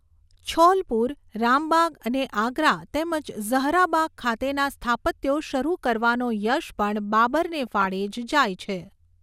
છૌલપુર, રામબાગ, અને આગ્રા તેમજ ઝહરાબાગ ખાતેના સ્થાપત્યો શરૂ કરવાનો યશ પણ બાબરને ફાળે જ જાય છે.